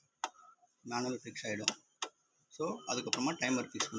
manual fix ஆகிடும் so அதுக்கப்புறமா timer fix